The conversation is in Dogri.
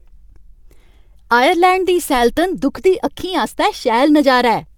आयरलैंड दी सैलतन दुखदी अक्खीं आस्तै शैल नजारा ऐ।